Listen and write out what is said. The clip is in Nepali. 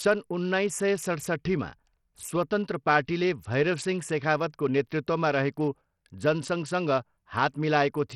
सन् उन्नाइस सय सैतसट्ठीमा स्वतन्त्र पार्टीले भैरवसिंह सेखावतको नेतृत्वमा रहेको जनसङ्घसँग हात मिलाएको